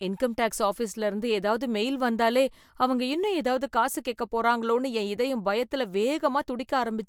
income tax ஆஃபீஸ்ல இருந்து ஏதாவது மெயில் வந்தாலே, அவங்க இன்னும் ஏதாவது காசு கேக்க போறாங்களோன்னு என் இதயம் பயத்துல வேகமா துடிக்க